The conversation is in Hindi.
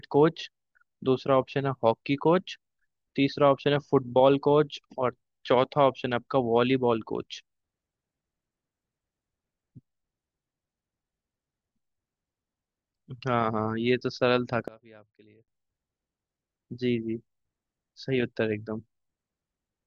कोच दूसरा ऑप्शन है हॉकी कोच तीसरा ऑप्शन है फुटबॉल कोच और चौथा ऑप्शन है आपका वॉलीबॉल कोच हाँ हाँ ये तो सरल था काफी आपके लिए जी जी सही उत्तर एकदम